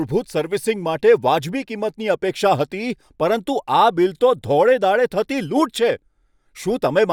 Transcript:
મૂળભૂત સર્વિસિંગ માટે વાજબી કિંમતની અપેક્ષા હતી, પરંતુ આ બિલ તો ધોળે દ્હાડે થતી લૂંટ છે! શું તમે